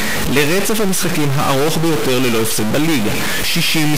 לרצף המשחקים הארוך ביותר ללא הפסד בליגה, 60